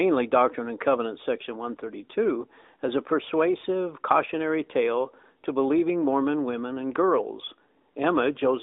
mainly Doctrine and Covenant section 132, as a persuasive cautionary tale to believing Mormon women and girls. Emma, Joseph